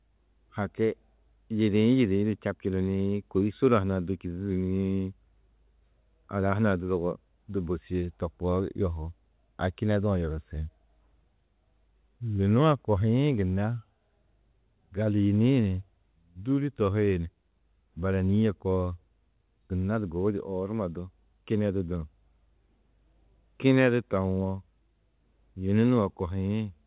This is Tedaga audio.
Haki yidiĩ yidiĩ di čabčunu ni kôi sula hunã du čûdudu ni ada du zogo du bosîe to koo yohú. A kinedu-ã yohi. Yunu a kohiĩ gunna galiyini ni dûli tohi ni baranîe koo, gunna du gubudi oor numa du kinedu dunu. Kinedu tawo, yunu nuũ a kohiĩ